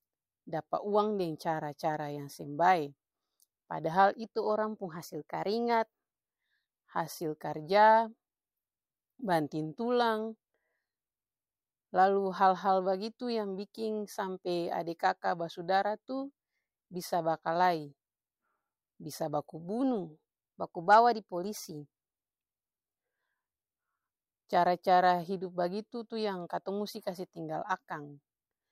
Dapa uang deng cara-cara yang seng bae, padahal itu orang pung hasil karingat, hasil karja banting tulang. Lalu hal-hal bagitu yang biking sampe ade kaka basudara tuh bisa bakalae, bisa baku bunu, baku bawa di polisi. Cara-cara hidup bagitu tuh yang katong musti kasi tinggal akang.